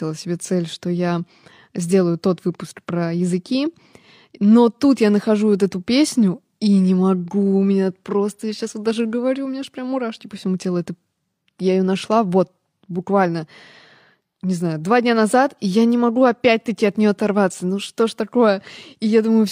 себе цель, что я сделаю тот выпуск про языки. Но тут я нахожу вот эту песню и не могу, у меня просто, я сейчас вот даже говорю, у меня аж прям мурашки по всему телу. Это я ее нашла вот буквально не знаю, два дня назад, и я не могу опять-таки от нее оторваться. Ну что ж такое? И я думаю,